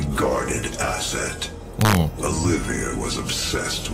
guarded asset. Mm. Olivia was obsessed with